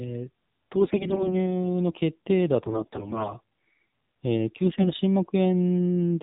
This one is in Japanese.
ー、透析導入の決定打となったのが、えー、急性の心膜炎